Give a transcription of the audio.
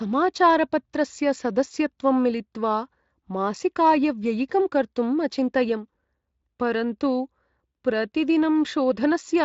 समाचारपत्रस्य सदस्यत्वं मिलित्वा मासिकायव्ययिकं कर्तुम् अचिन्तयं, परन्तु प्रतिदिनं शोधनस्य